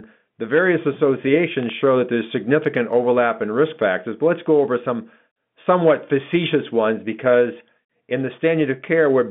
the various associations show that there's significant overlap in risk factors, but let's go over some somewhat facetious ones because in the standard of care, we're